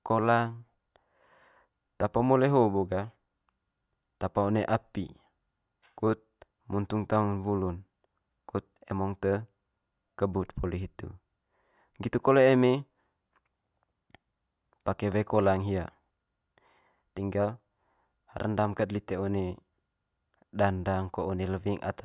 kolang. Tapa mole ho bo ga tapa one api, kut muntung taung wulu'n kut emong te kebut wulu hitu. Nggitu kole eme pake wae kolang hia tinggal rendam ket lite one dandang ko one lewing ata